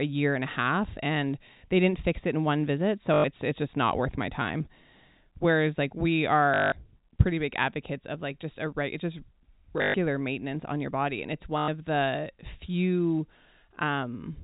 year and a half and they didn't fix it in one visit so it's it's just not worth my time whereas like we are pretty big advocates of like just a right it's just regular maintenance on your body and it's one of the few um